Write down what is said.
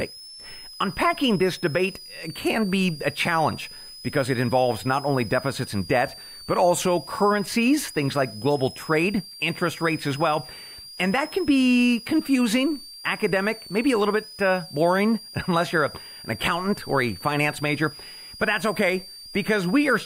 Unpacking this debate can be a challenge because it involves not only deficits and debt, but also currencies, things like global trade, interest rates as well. And that can be confusing, academic, maybe a little bit uh, boring, unless you're a, an accountant or a finance major. But that's okay because we are